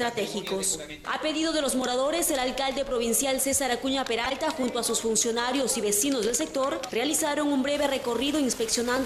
estratégicos. A pedido de los moradores, el alcalde provincial César Acuña Peralta, junto a sus funcionarios y vecinos del sector, realizaron un breve recorrido inspeccionando